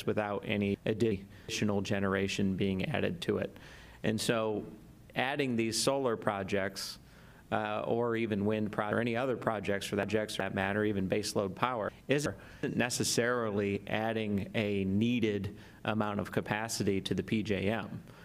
without any additional generation being added to it. And so adding these solar projects uh, or even wind projects or any other projects for that matter, even baseload power, isn't necessarily adding a needed amount of capacity to the PJM.